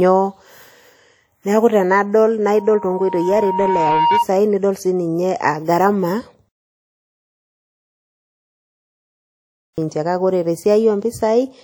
minyoo. Niaku tenidol naa idol too nkoitoi are, idol eyau impisai, nidol sininye garama teninche , kake ore te siai ompisai